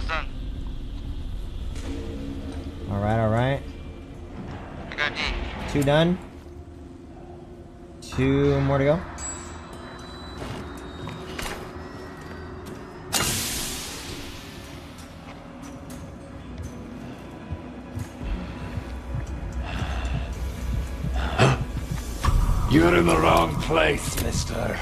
it's done. Alright, alright. I got D. Two done. Two more to go. You're in the wrong place, mister.